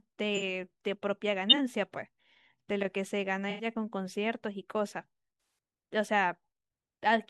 de, de propia ganancia, pues, de lo que se gana ella con conciertos y cosas. O sea, ¿A